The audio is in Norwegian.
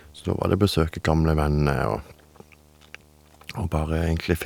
Så da var det besøke gamle venner og og bare egentlig